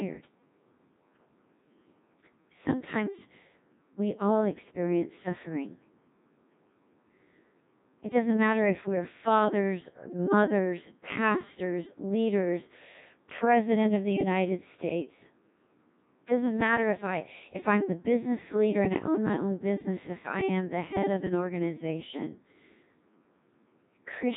tired. Sometimes we all experience suffering. It doesn't matter if we're fathers, mothers, pastors, leaders, president of the United States. It doesn't matter if I if I'm the business leader and I own my own business, if I am the head of an organization.